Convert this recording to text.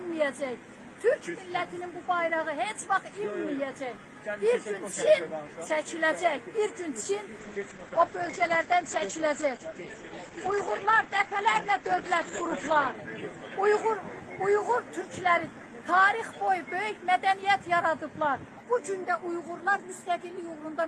emməyəcək. Türk millətinin bu bayrağı heç vaxt inməyəcək. Bir gün Çin çəkiləcək, bir gün Çin o bölgələrdən çəkiləcək. Uyğurlar dəfələrlə dövlət qurublar. Uyğur, Uyğur türkləri tarix boyu böyük mədəniyyət yaradıblar. Bu gün də Uyğurlar müstəqillik uğrunda